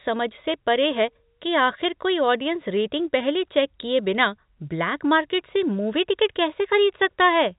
समझ से परे है कि आख़िर कोई ऑडियंस रेटिंग पहले चेक किए बिना ब्लैक मार्केट से मूवी टिकट कैसे खरीद सकता है?